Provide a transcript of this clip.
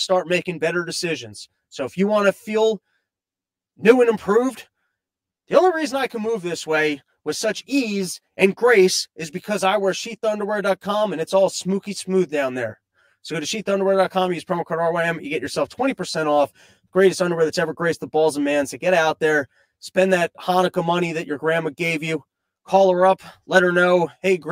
start making better decisions. So if you want to feel new and improved, the only reason I can move this way with such ease and grace is because I wear sheathunderwear.com and it's all smoky smooth down there. So go to sheathunderwear.com, use promo code RYM, you get yourself 20% off. Greatest underwear that's ever graced the balls of man. So get out there, spend that Hanukkah money that your grandma gave you call her up, let her know, hey,